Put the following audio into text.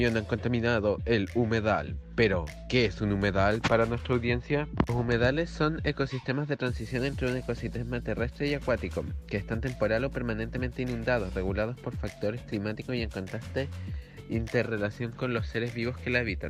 han contaminado el humedal. Pero, ¿qué es un humedal para nuestra audiencia? Los humedales son ecosistemas de transición entre un ecosistema terrestre y acuático, que están temporal o permanentemente inundados, regulados por factores climáticos y en contraste interrelación con los seres vivos que la habitan.